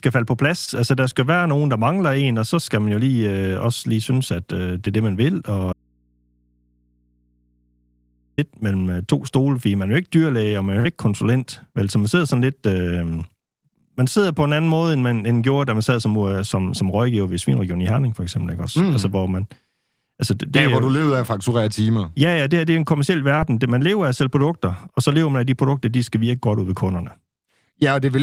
skal falde på plads. Altså, der skal være nogen, der mangler en, og så skal man jo lige øh, også lige synes, at øh, det er det, man vil, og... lidt mellem øh, to stole, fordi man er jo ikke dyrlæge, og man er jo ikke konsulent. Vel, så man sidder sådan lidt... Øh, man sidder på en anden måde, end man end gjorde, da man sad som, øh, som, som rådgiver ved Svinregion i Herning, for eksempel. Ikke også? Mm. Altså, hvor man, Altså, det, det ja, hvor du lever af at fakturere timer. Ja, ja, det her det er en kommersiel verden. Det, man lever af selv produkter, og så lever man af de produkter, de skal virke godt ud ved kunderne. Ja, og det er vel